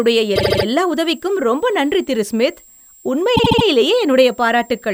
எல்லா உதவிக்கும் ரொம்ப நன்றி, திரு. ஸ்மித். உண்மையிலேயே என்னுடைய பாராட்டுக்கள்!